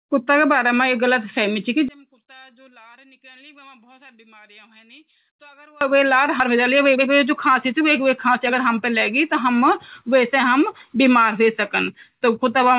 Hair dryer यानि बाल सुखौंणे मशीन। या काम कमण्ये करदि मैं आपते बतौंदू। आप जबभि अपणु मुन बाथरूम बे, कखि के भी। त हेयर ड्रायरक्या करद, आप तेते स्विच पर लगे द्या, तेकु बटण ख्वोल द्यावा।